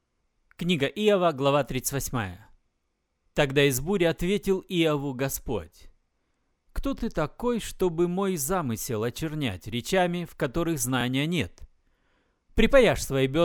Книга Иова, глава 38. «Тогда из бури ответил Иову Господь, кто ты такой, чтобы мой замысел очернять речами, в которых знания нет? Припаяшь свои бедра,